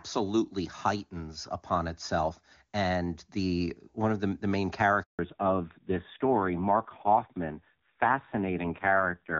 absolutely heightens upon itself. And the one of the, the main characters of this story, Mark Hofmann, fascinating character,